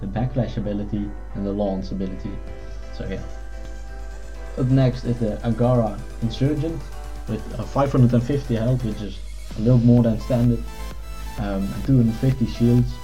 the backlash ability, and the lance ability. So yeah, up next is the Angara Insurgent with a 550 health, which is a little more than standard, um, and 250 shields.